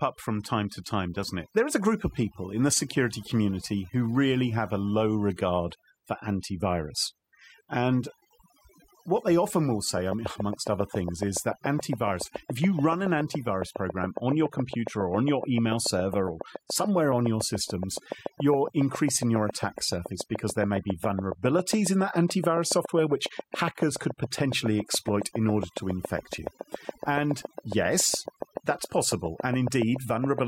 up from time to time, doesn't it? There is a group of people in the security community who really have a low regard for antivirus. And what they often will say, I mean, amongst other things, is that antivirus, if you run an antivirus program on your computer or on your email server or somewhere on your systems, you're increasing your attack surface because there may be vulnerabilities in that antivirus software which hackers could potentially exploit in order to infect you. And yes, that's possible. And indeed, vulnerabilities